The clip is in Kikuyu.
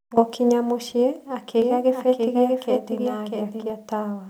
Gũkinya mũciĩ, akĩiga kĩbeti gĩake thĩ na agĩakia tawa.